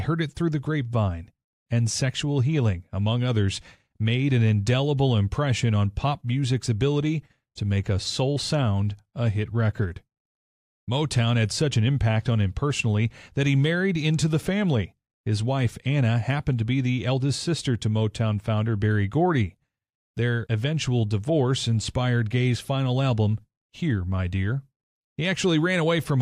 heard it through the grapevine, and sexual healing, among others, made an indelible impression on pop music's ability to make a soul sound a hit record. Motown had such an impact on him personally that he married into the family. His wife, Anna, happened to be the eldest sister to Motown founder Berry Gordy. Their eventual divorce inspired Gaye's final album, Here, My Dear. He actually ran away from